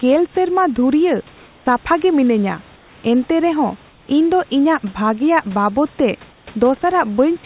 ᱑᱐ ᱥᱮᱨᱢᱟ ᱫᱷᱩᱨᱭᱟᱹ ᱥᱟᱯᱷᱟ ᱜᱮ ᱢᱤᱱᱟᱹᱧᱟ ᱮᱱᱛᱮ ᱨᱮᱦᱚᱸ ᱤᱧ ᱫᱚ ᱤᱧᱟᱹᱜ ᱵᱷᱟᱜᱮᱭᱟᱜ ᱵᱟᱵᱚᱫ ᱛᱮ ᱫᱚᱥᱟᱨᱟᱜ ᱵᱟᱹᱧ